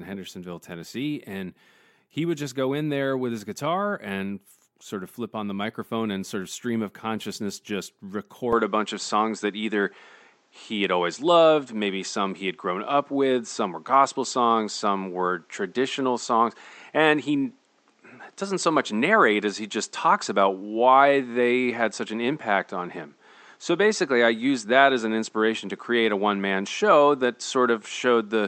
Hendersonville, Tennessee, and he would just go in there with his guitar and f- sort of flip on the microphone and sort of stream of consciousness just record a bunch of songs that either he had always loved, maybe some he had grown up with, some were gospel songs, some were traditional songs, and he doesn't so much narrate as he just talks about why they had such an impact on him. So basically, I used that as an inspiration to create a one man show that sort of showed the